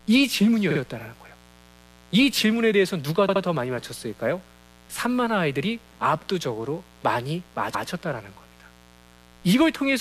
이 질문이었다라는 거예요. 이 질문에 대해서 누가 더 많이 맞췄을까요? 산만한 아이들이 압도적으로 많이 맞췄다라는 겁니다. 이걸 통해서